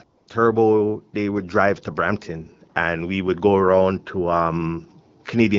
Turbo, they would drive to Brampton and we would go around to um, Canadian